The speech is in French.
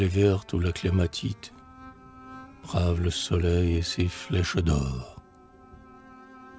est verte où la clématite brave le soleil et ses flèches d'or.